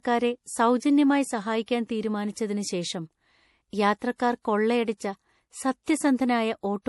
സൗജന്യമായി സഹായിക്കാൻ തീരുമാനിച്ചതിന് ശേഷം യാത്രക്കാര്‍ കൊള്ളയടിച്ച സത്യസന്ധനായ ഓട്ടോ